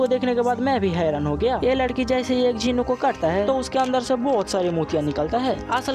को देखने के बाद मैं भी हैरान हो गया ये लड़की जैसे ही एक झीनू को काटता है तो उसके अंदर से बहुत सारे मोतिया निकलता है असल